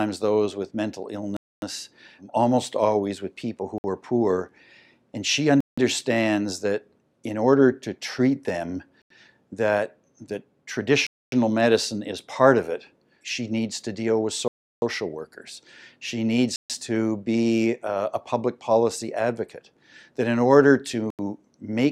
those with mental illness, almost always with people who are poor. And she understands that in order to treat them, that, that traditional medicine is part of it, she needs to deal with social workers. She needs to be uh, a public policy advocate. That in order to make